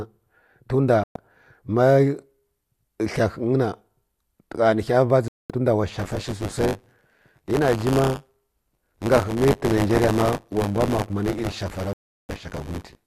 ton nda ina hi həng na ha ni ghəy va tsə-tsəw ton nda wa shafa shi susai ina ji ma ngah mə tə nigeria ma wa mbw ma kumani shafa ra gashaga gumti